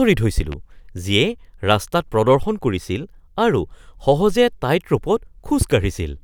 আচৰিত হৈছিলো যিয়ে ৰাস্তাত প্ৰদৰ্শন কৰিছিল আৰু সহজে টাইটৰ'পত খোজ কাঢ়িছিল।